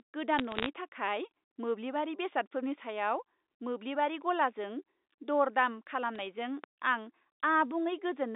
गोदान न'नि थाखाय मोब्लिबारि बेसादफोरनि सायाव मोब्लिबारि गलाजों दर दाम खालामनायजों आं आबुङै गोजोननो